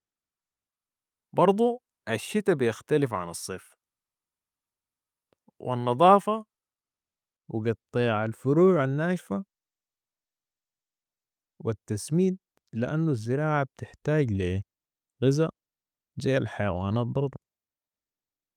برضو الشتا بيختلف عن الصيف والنضافة وقطيع الفروع الناشفه والتسميد لانو الزراعه بتحتاج لي غزا ذي الحيوان برضو